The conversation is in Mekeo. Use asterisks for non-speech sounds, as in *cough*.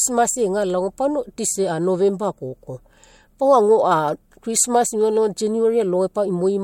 christmas ega alao, pau november akoko. *hesitation* christmas agelao january alogai imoi